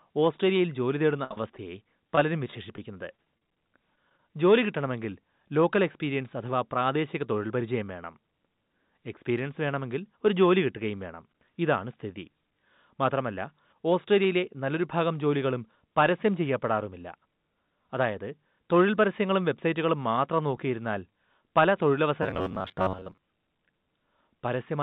ഓസ്ട്രേലിയയിൽ ജോലി തേടുന്ന അവസ്ഥയെ പലരും വിശേഷിപ്പിക്കുന്നത് ജോലി കിട്ടണമെങ്കിൽ ലോക്കൽ എക്സ്പീരിയൻസ് അഥവാ പ്രാദേശിക തൊഴിൽ പരിചയം വേണം എക്സ്പീരിയൻസ് വേണമെങ്കിൽ ഒരു ജോലി കിട്ടുകയും വേണം ഇതാണ് സ്ഥിതി മാത്രമല്ല ഓസ്ട്രേലിയയിലെ നല്ലൊരു ഭാഗം ജോലികളും പരസ്യം ചെയ്യപ്പെടാറുമില്ല അതായത് തൊഴിൽ പരസ്യങ്ങളും വെബ്സൈറ്റുകളും മാത്രം നോക്കിയിരുന്നാൽ പല തൊഴിലവസരങ്ങളും നഷ്ടമാകും പരസ്യമായി